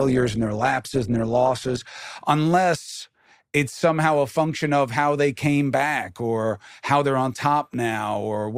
failures and their lapses and their losses unless it's somehow a function of how they came back or how they're on top now or